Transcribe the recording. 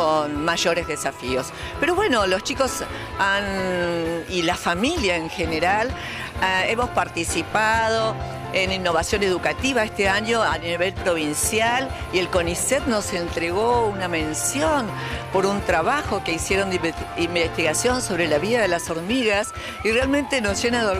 con mayores desafíos. Pero bueno, los chicos han, y la familia en general eh, hemos participado en innovación educativa este año a nivel provincial y el CONICET nos entregó una mención por un trabajo que hicieron de investigación sobre la vida de las hormigas y realmente nos llena de